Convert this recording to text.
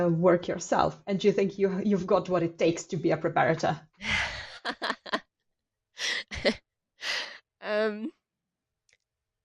work yourself? And do you think you, you've got what it takes to be a preparator? um,